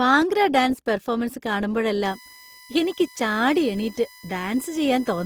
bhangra dance performance കാണുമ്പഴെല്ലാം എനിക്ക് ചാടി എണീറ്റ് ഡാന്‍സ് ചെയ്യാൻ